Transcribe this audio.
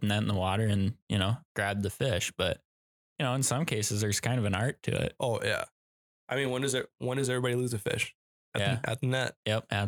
the net in the water and you know grab the fish. But you know, in some cases, there's kind of an art to it. Oh yeah. I mean, when does it? When does everybody lose a fish? At yeah. The, at the net. Yep. At